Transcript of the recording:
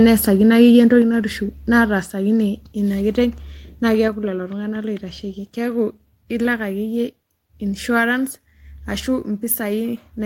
teneesakino akeyie entoki nataasakine inakiteng', na keeku lelo tung'anak oitasheki. Keeku ilak akeyie insurance, ashu impisai